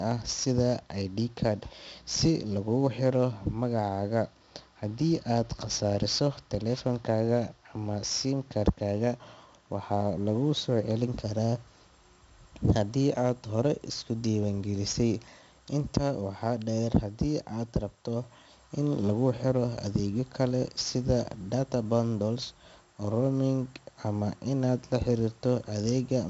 ah sida ID card si lagugu xiro magacaaga. Haddii aad khasaariso taleefankaaga ama SIM card-kaaga, waxaa laguu soo celin karaa haddii aad horey isu diiwaangelisay. Intaa waxaa dheer, haddii aad rabto in laguu xiro adeegyo kale sida data bundles, roaming, ama inaad la xiriirto adeegga